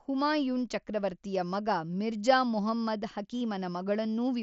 ಹುಮಾಯೂನ್ ಚಕ್ರವರ್ತಿಯ ಮಗ ಮಿರ್ಜಾ ಮುಹಮ್ಮದ್ ಹಕೀಮನ ಮಗಳನ್ನೂ